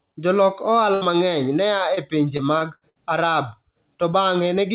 jolok ohala mang'eny ne a e pinje mag Arabu, to bang'e ne